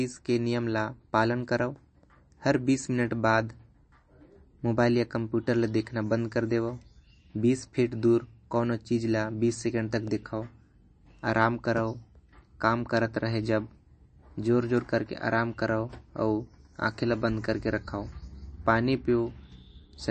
बीस के नियम ल पालन करो हर बीस मिनट बाद मोबाइल आऊ। कंप्यूटर ल देखना बंद कर देव बीस फिट दूर आराम करो काम करत। रहे जब जोर जोर कर के आराम करो आंखें ल बंद कर के रखो। पानी पियो